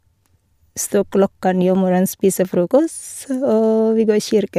Stå opp klokka ni om morgenen, spise frokost, og vi gå i kirken